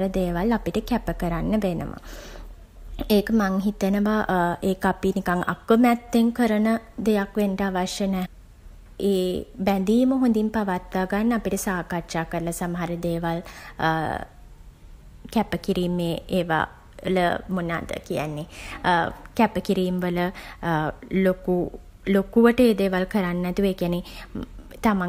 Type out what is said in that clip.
දේවල් අපිට කැප කරන්න වෙනවා. ඒක මං හිතනවා ඒක අපි නිකන් අකමැත්තෙන් කරන දෙයක් වෙන්ට අවශ්‍ය ඒ බැඳීම හොඳින් පවත්වා ගන්න අපිට සාකච්ඡා කරලා සමහර දේවල් කැප කිරීම් ඒ වල මොනාද කියන්නේ කැප කිරීම් වල ලොකු ලොකුවට ඒ දේවල් කරන් නැතුව ඒ කියන්නේ තමන්